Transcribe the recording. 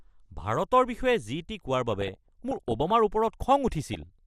ভাৰতৰ বিষয়ে যি টি কোৱাৰ বাবে মোৰ অ’বামাৰ ওপৰত খং উঠিছিল।